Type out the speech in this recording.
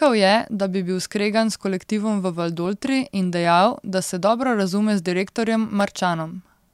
je, da bi bil skregan s kolektivom v Valdoltri in dejal, da se dobro razume z direktorjem Marčanom.